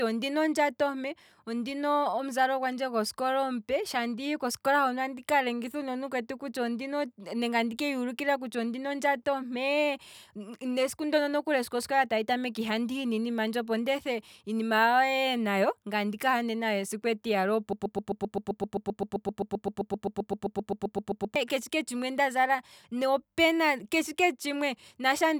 ondina ondjato ompe, ondina omuzalo gwandje gosikola omupe, sho tehi kosikola hono andika lengitha uunona uukwetu kutya nenge andike yuulukila kutya ondina ondjato ompe, seku nokuli osikola opo tahi tameke ihandihi niinima yandje iipe, ohandi etha iinima yawo yeye nayo, ngaye andika ha nee nayo esiku etiyali opo, keshe ike tshimwe ndazala, nopena keshe ike tshimwe, naashi andihi